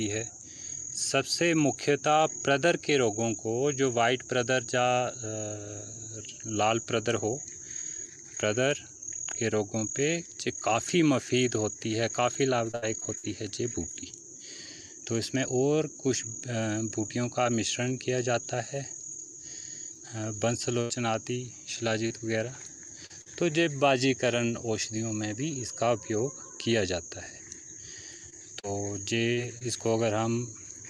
है सबसे मुख्यतः प्रदर के रोगों को जो वाइट प्रदर या लाल प्रदर हो ब्रदर के रोगों पे जे काफ़ी मफीद होती है काफ़ी लाभदायक होती है जे बूटी तो इसमें और कुछ बूटियों का मिश्रण किया जाता है बंसलोचन आदि शिलाजीत वगैरह तो बाजीकरण औषधियों में भी इसका उपयोग किया जाता है तो जे इसको अगर हम